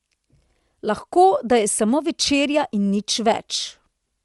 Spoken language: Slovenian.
Lahko, da je samo večerja in nič več.